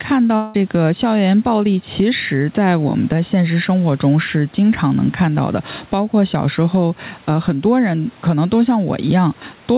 看到这个校园暴力，其实，在我们的现实生活中是经常能看到的。包括小时候，呃，很多人可能都像我一样，多